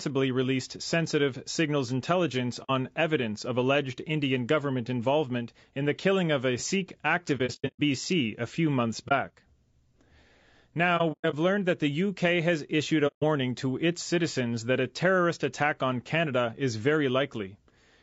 released sensitive signals intelligence on evidence of alleged Indian government involvement in the killing of a Sikh activist in BC a few months back. Now, we have learned that the UK has issued a warning to its citizens that a terrorist attack on Canada is very likely.